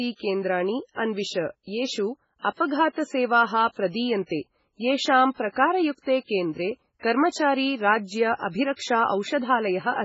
अन्विष येषु अपघात सेवाः प्रदीयन्ते, येषां प्रकारयुक्ते केन्द्रे कर्मचारी राज्य अभिरक्षा औषधालयः